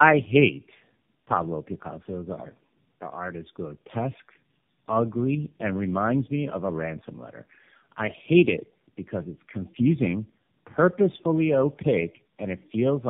I hate Pablo Picasso's art. The art is grotesque, ugly, and reminds me of a ransom letter. I hate it because it's confusing purposefully opaque and it feels